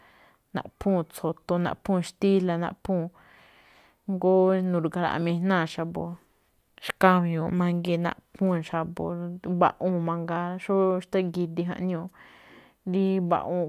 naꞌphúu̱n tso̱toon, naꞌphúu̱n xtíla̱, naꞌphúu̱n. Jngó narua raꞌa mijnáa̱ xa̱bo̱. Xkabiu̱ún mangii̱n naꞌphuu̱n xa̱bo̱, mba̱ꞌu̱u̱n mangaa xó, xtángidi jaꞌñúu̱, rí mba̱ꞌu̱u̱n